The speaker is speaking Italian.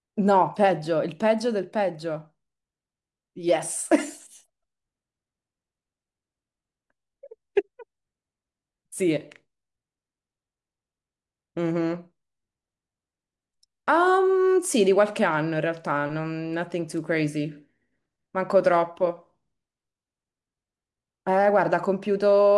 No, peggio, il peggio del peggio. Yes. Sì. Mhm. Um, sì, di qualche anno in realtà, non- nothing too crazy. Manco troppo. Eh, guarda, ho compiuto